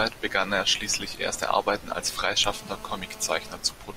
begann er schließlich erste Arbeiten als freischaffender Comiczeichner zu